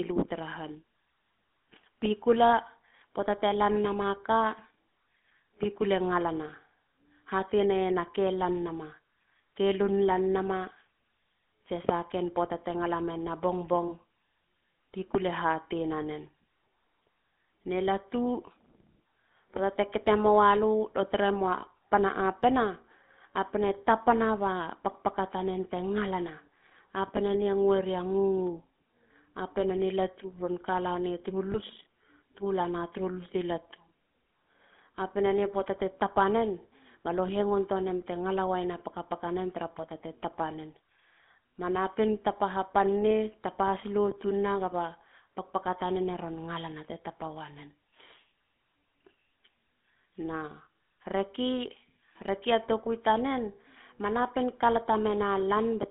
tara han. pikula. puata te lan nama ka. pikula ngalana. hate neyena ke lan nama. ke lun lan nama. tsia sahaken puata. te ngala menen a bongbong. pikula hate nanen. Ne latu. puata te kete mouwalu. lo tare moa pana apena. apena tapana ba pakpaka tanen te ngalana. apena nie ngueri a ngungu. Apenani latu. ron kalana turu lus. tulana turu lusi latu. Apenenipuata te tapanen. galo hengon tua nem te ngala weyena man pakapaka tanen tara puata te tapanen. Ma napin tapa ha pan- nei. tapa ha slow tunina gaba pakpaka tanen e ron ngalana teron tapa wanen. na reki. reki a tokui tanen. ma napin kalata mena lan bete